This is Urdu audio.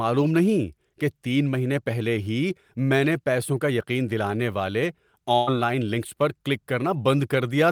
معلوم نہیں کہ تین مہینے پہلے ہی میں نے پیسوں کا یقین دلانے والے آن لائن لنکس پر کلک کرنا بند کر دیا